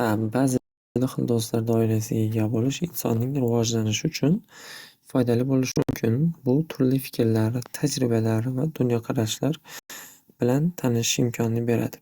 ba'zida turli hil do'stlar doirasiga ega bo'lish insonning rivojlanishi uchun foydali bo'lishi mumkin. Bu turli fikrlar, tajribalar va dunyoqarashlar bilan tanishish imkonini beradi.